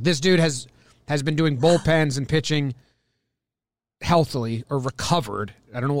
this dude has has been doing bullpens and pitching healthily or recovered. I don't know